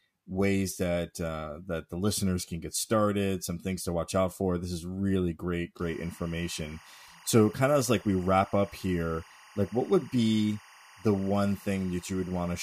ways that uh, that the listeners can get started, some things to watch out for. This is really great, great information. So, kind of as like we wrap up here, like what would be the one thing that you would want to